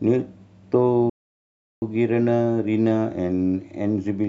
Neutrogena Rene and